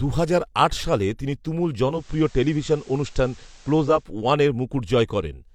দুহাজার আট সালে তিনি তুমুল জনপ্রিয় টেলিভিশন অনুষ্ঠান ক্লোজআপ ওয়ানের মুকুট জয় করেন